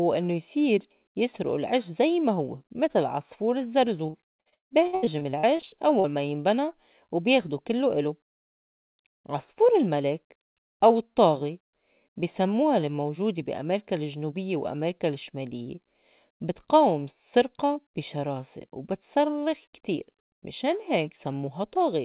إنّو يصير يسرُق العش زي ما هوّ متل عصفور الزّرزور بي هاجم العِش أوّل ما ينبنى وبياخدو كلّو إلو. عصفور الملِك أو الطّاغي بي سمّوا الموجودة بي أميركا الجنوبيّة وأميركا الشماليّة بتقاوم السِّرقة بي شراسة وبتصرّخ كتير مِشان هيك سمّوها طّاغية